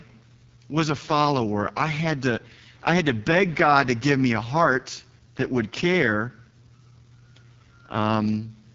was a follower, I had to I had to beg God to give me a heart that would care um,